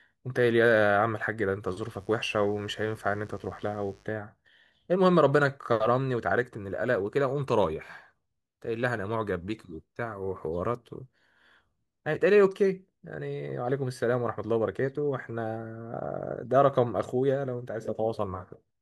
انت قايل يا عم الحاج ده انت ظروفك وحشة ومش هينفع ان انت تروح لها وبتاع المهم ربنا كرمني وتعالجت من القلق وكده وقمت رايح تقول لها انا معجب بيك وبتاع وحوارات و... هيتقال لي اوكي يعني وعليكم السلام ورحمة الله وبركاته احنا ده رقم اخويا لو انت عايز تتواصل معاه